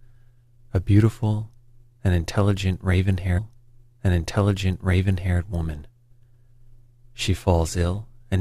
a beautiful and intelligent raven haired woman. She falls ill and